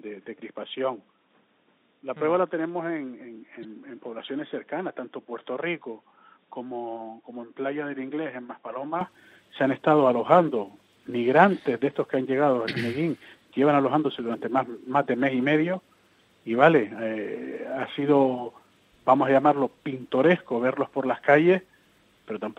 crispación. La prueba la tenemos en, poblaciones cercanas, tanto Puerto Rico como, como en Playa del Inglés, en Maspalomas, se han estado alojando migrantes de estos que han llegado a Medellín, llevan alojándose durante más, más de mes y medio, y vale, eh, ha sido, vamos a llamarlo, pintoresco verlos por las calles, pero tampoco